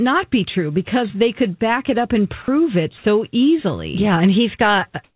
not be true because they could back it up and prove it so easily. Yeah, and he's got,